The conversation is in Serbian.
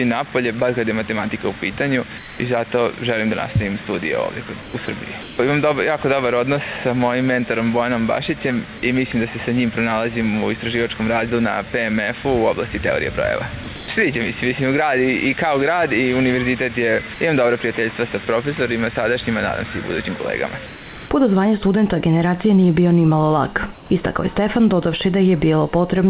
napolje, bar kada je matematika u pitanju i zato želim da nastavim studije ovde kod, u Srbiji. Imam jako dobar odnos sa mojim mentorom Bojanom Bašićem i mislim da se sa njim pronalazim u istraživačkom radu na PMF-u u oblasti teorije brojeva. Sviđa mi se, mislim, grad i, i kao grad i univerzitet je, imam dobro prijateljstva sa profesorima, sadašnjima, nadam se i budućim kolegama. Podozvanje studenta generacije nije bio ni malo lag. Istakao je Stefan dodavši da je bilo potrebno